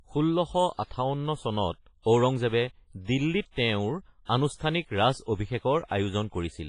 ১৬৫৮ চনত ঔৰংজেবে দিল্লীত তেওঁৰ আনুষ্ঠানিক ৰাজ অভিষেকৰ আয়োজন কৰে।